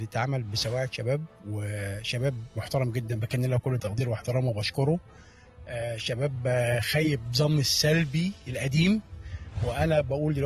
اتعمل بسواعد شباب وشباب محترم جدا بكن له كل تقدير واحترام وبشكره آه شباب خيب ظني السلبي القديم وانا بقول